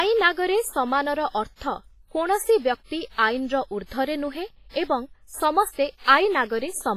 ଆଇନ୍ ଆଗରେ ସମାନର ଅର୍ଥ କୌଣସି ବ୍ୟକ୍ତି ଆଇନ୍‌ର ଉର୍ଦ୍ଧ୍ୱରେ ନୁହଁ ଏବଂ ସମସ୍ତେ ଆଇନ୍‌ ଆଗରେ